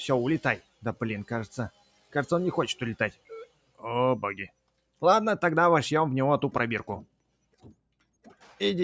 все, улетай. Да блин, кажется. Кажется, он не хочет улетать. О, боги. Ладно, тогда вошьем в него ту пробирку. Иди